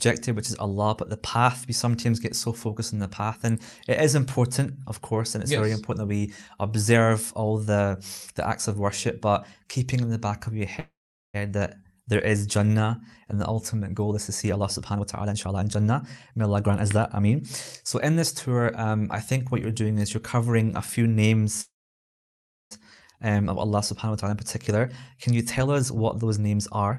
objective, which is Allah, but the path, we sometimes get so focused on the path. And it is important, of course, and it's yes. very important that we observe all the, the acts of worship, but keeping in the back of your head that there is Jannah, and the ultimate goal is to see Allah subhanahu wa ta'ala, inshallah, in Jannah. May Allah grant us that, mean, So, in this tour, um, I think what you're doing is you're covering a few names um, of Allah subhanahu wa ta'ala in particular. Can you tell us what those names are?